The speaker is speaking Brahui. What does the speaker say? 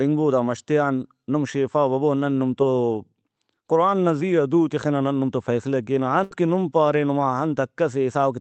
دڑنگبو دا مش تیان نم شیفا ببو نن نم تو قرآن نا زیہا دُو تخنہ نن نم تو فیصلہ کینہ انت کہ نم پارے نما انت حق سے حساب